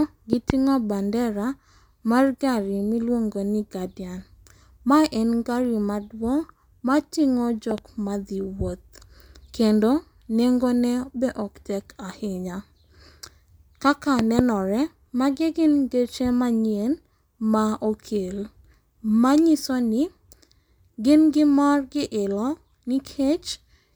gi ting'o bandera mar gari miluongoni guardian. Ma en gari maduong' mating'o jok madhi wuoth. Kendo nengo ne be ok tek ahinya. Kaka nenore magi gin geche manyien ma okel. Manyisoni gin gi mor gi ilo nikech